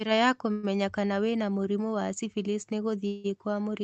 Njira yakũmenya kana wĩna mũrimũ wa syphilis nĩ gũthiĩ kwa